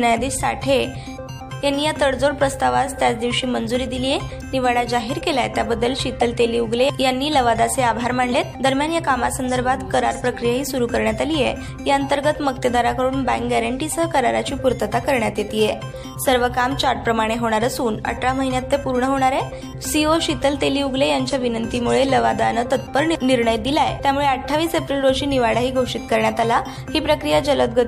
न्यायाधीश साठे यांनी या तडजोड प्रस्तावास त्याच दिवशी मंजुरी दिली आहे निवाडा जाहीर केलाय त्याबद्दल शीतल तेली उगले यांनी लवादाचे आभार मानलेत दरम्यान या कामासंदर्भात करार प्रक्रियाही सुरू करण्यात आली आहे या अंतर्गत मक्तेदाराकडून बँक गॅरंटीसह कराराची पूर्तता करण्यात येते सर्व काम प्रमाणे होणार असून अठरा महिन्यात ते पूर्ण होणार आहे सीओ शीतल तेली उगले यांच्या विनंतीमुळे लवादानं तत्पर निर्णय दिलाय त्यामुळे अठ्ठावीस एप्रिल रोजी निवाडाही घोषित करण्यात आला ही प्रक्रिया जलद